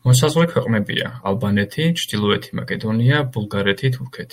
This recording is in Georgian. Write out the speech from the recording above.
მოსაზღვრე ქვეყნებია: ალბანეთი, ჩრდილოეთი მაკედონია, ბულგარეთი, თურქეთი.